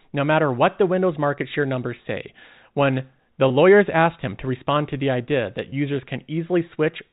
no matter what the Windows market share numbers say. When the lawyers asked him to respond to the idea that users can easily switch